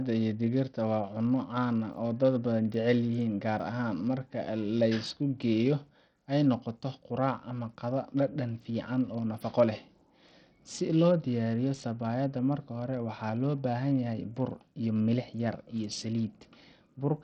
iyo digirta waa cunno caan ah oo dad badan jecel yihiin, gaar ahaan marka la isu geeyo ay noqoto quraac ama qadada dhadhan fiican leh oo nafaqo leh. Si loo diyaariyo sabaayadda, marka hore waxaa loo baahan yahay bur, biyo, milix yar, iyo saliid. Burka